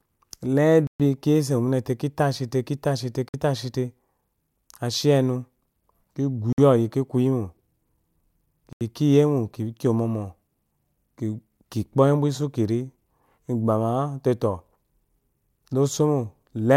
labi kiyese mo munee keto ashite kito ashite ashiyienu kigyoyi ki kuyimo kikiyemu kiyo momo ki kpo ɔwebulusa kin